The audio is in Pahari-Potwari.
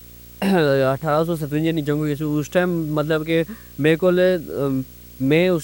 جدو<>اٹھارا سو ستونجا نی جدو جنگ ہوئی گئی سی اس ٹئم مطلب کہ میرے کول میں اس